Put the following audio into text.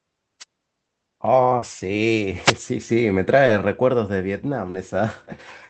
Oh, sí, sí, sí, me trae recuerdos de Vietnam, esa,